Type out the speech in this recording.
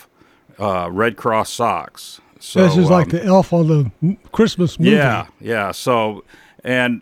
uh, Red Cross socks. So this is like um, the Elf on the Christmas movie. Yeah, yeah. So and